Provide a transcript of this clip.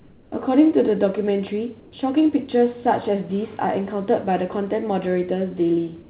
according to the documentary shocking pictures such as these are encountered by the content moderators daily